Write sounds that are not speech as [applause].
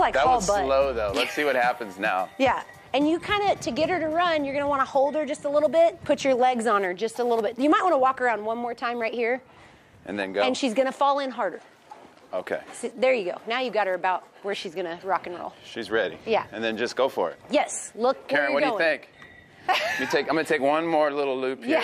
like that was butt. slow though. Let's see what happens now. [laughs] Yeah. And you kind of, to get her to run, you're gonna wanna hold her just a little bit, put your legs on her just a little bit. You might wanna walk around one more time right here. And then go. And she's gonna fall in harder. Okay. So there you go. Now you got her about where she's gonna rock and roll. She's ready. Yeah. And then just go for it. Yes. Look. Karen, what going. do you think? you take. I'm gonna take one more little loop here. [laughs]